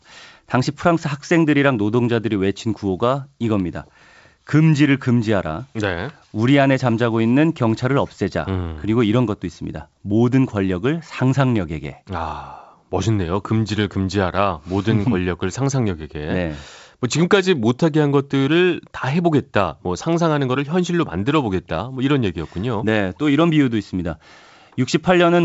당시 프랑스 학생들이랑 노동자들이 외친 구호가 이겁니다. 금지를 금지하라. 네. 우리 안에 잠자고 있는 경찰을 없애자. 음. 그리고 이런 것도 있습니다. 모든 권력을 상상력에게. 아, 멋있네요. 금지를 금지하라. 모든 권력을 상상력에게. 네. 뭐 지금까지 못하게 한 것들을 다 해보겠다. 뭐 상상하는 것을 현실로 만들어 보겠다. 뭐 이런 얘기였군요. 네. 또 이런 비유도 있습니다. 68년은